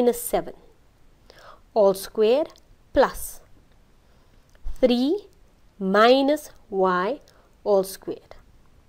7 all squared plus 3 minus y all squared.